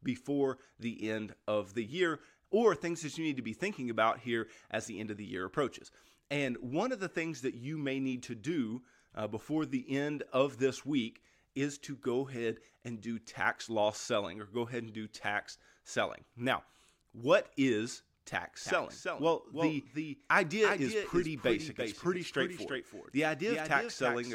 before the end of the year, or things that you need to be thinking about here as the end of the year approaches. And one of the things that you may need to do uh, before the end of this week is to go ahead and do tax loss selling or go ahead and do tax selling. Now, what is tax selling? Well, the idea is pretty basic, it's pretty straightforward. The idea of tax selling